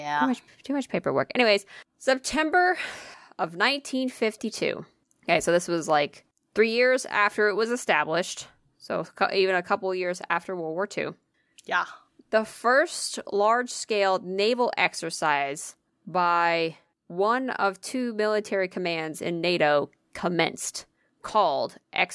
Yeah. Too much, too much paperwork. Anyways, September of 1952. Okay, so this was like three years after it was established, so even a couple years after World War II. Yeah. The first large scale naval exercise by one of two military commands in NATO commenced, called